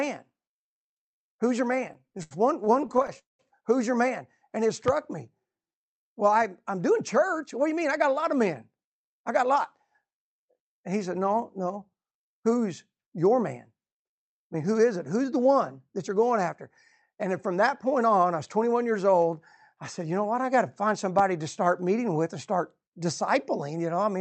man? Who's your man? Just one one question: Who's your man? And it struck me. Well, I, I'm doing church. What do you mean? I got a lot of men. I got a lot. And he said, No, no. Who's your man? I mean, who is it? Who's the one that you're going after? And from that point on, I was 21 years old. I said, You know what? I got to find somebody to start meeting with and start discipling. You know, I mean,